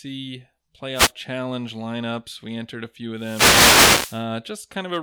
playoff challenge lineups. We entered a few of them. Uh, just kind of a